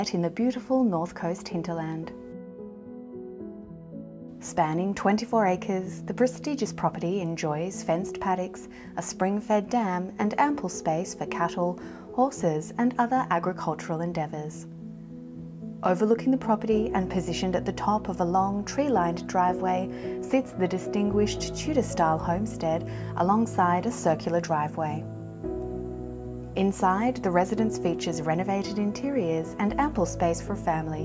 in the beautiful north coast hinterland. Spanning 24 acres, the prestigious property enjoys fenced paddocks, a spring-fed dam and ample space for cattle, horses and other agricultural endeavours. Overlooking the property and positioned at the top of a long tree-lined driveway sits the distinguished Tudor-style homestead alongside a circular driveway. Inside, the residence features renovated interiors and ample space for family,